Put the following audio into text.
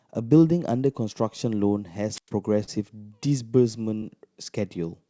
a building under construction loan has progressive disbursement schedule